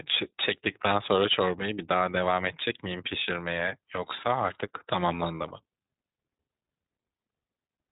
Ç- çektikten sonra çorbayı bir daha devam edecek miyim pişirmeye yoksa artık tamamlandı mı?